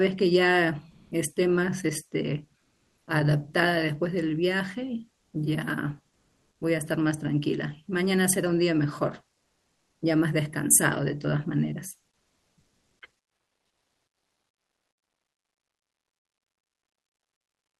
vez que ya esté más este, adaptada después del viaje, ya voy a estar más tranquila. Mañana será un día mejor, ya más descansado de todas maneras.